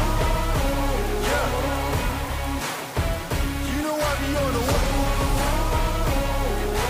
Yeah. You know I be on the work.